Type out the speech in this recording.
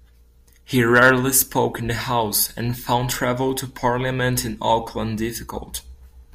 He rarely spoke in the house and found travel to parliament in Auckland difficult.